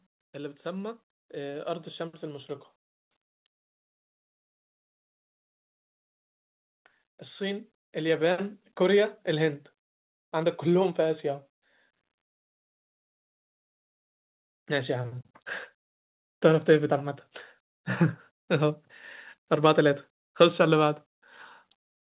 اللي بتسمى آه، ارض الشمس المشرقه الصين اليابان كوريا الهند عندك كلهم في آسيا ماشي يا عم تعرف تهبط عامة اهو أربعة تلاتة خش على اللي بعده